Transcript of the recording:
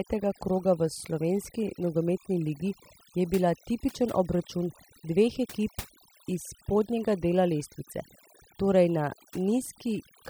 petega kroga v slovenski nogometni ligi je bila tipičen obračun dveh ekip iz spodnjega dela lestvice, torej na nizki